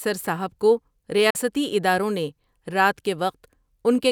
صاحب کو ریاستی اداروں نے رات کے وقت انکے